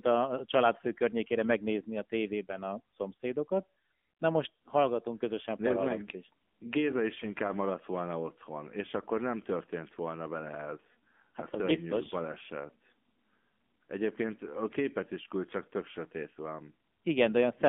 a családfő környékére megnézni a tévében a szomszédokat, na most hallgatunk közösen paralexist. Géza is inkább maradt volna otthon, és akkor nem történt volna vele ez. Hát a szörnyű biztos. baleset. Egyébként a képet is küld, csak tök sötét van. Igen, de olyan